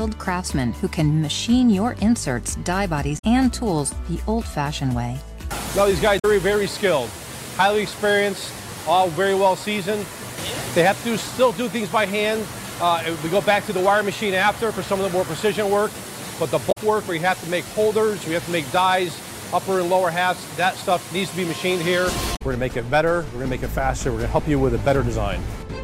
craftsmen who can machine your inserts, die bodies, and tools the old-fashioned way. Well, these guys very, very skilled, highly experienced, all very well seasoned. They have to still do things by hand. Uh, we go back to the wire machine after for some of the more precision work, but the work, we have to make holders, we have to make dies, upper and lower halves, that stuff needs to be machined here. gonna make it better, we're gonna make it faster, we're gonna help you with a better design.